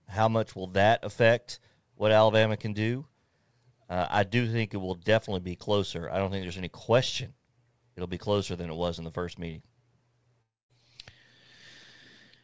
How much will that affect what Alabama can do? Uh, I do think it will definitely be closer. I don't think there's any question it'll be closer than it was in the first meeting.